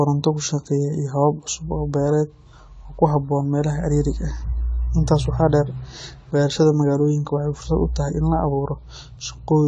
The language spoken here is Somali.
koronto ku shaqeeya iyo habab cusub oo beereed oo ku habboon meelaha ciriiriga ah. Intaas waxaa dheer, beerashada magaloyinka waxay fursad u tahay in la abuuro shaqooyin